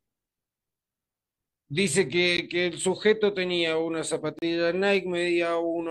dice que, que el sujeto tenía una zapatilla Nike, medía